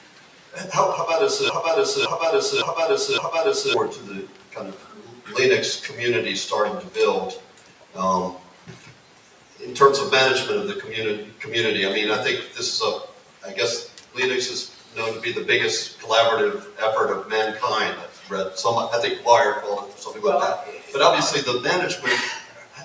How, how about as forward to the kind of Linux community starting to build. Um, in terms of management of the community, community, I mean, I think this is a, I guess Linux is known to be the biggest collaborative effort of mankind. I've read some, I think Wired called it something like that. But obviously the management